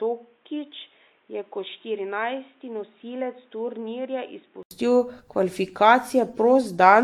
Tokič je kot štirinajsti nosilec turnirja izpustil kvalifikacije, prost dan